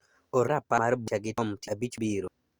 orna rapar mar bucha gi tom tich abich mabiro